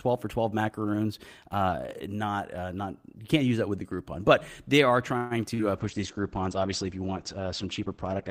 twelve for twelve macaroons, uh, not uh, not you can't use that with the Groupon. But they are trying to uh, push these Groupons. Obviously, if you want uh, some cheaper product,